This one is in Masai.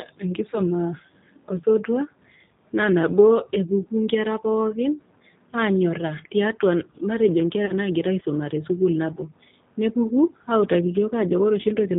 enkisuma osotua naa nabo epuku inkera pookin anyora tiatua matejo inkera naagira aisuma te sukuul nabo, nepuku autaki iyiok aajo ore oshi entoki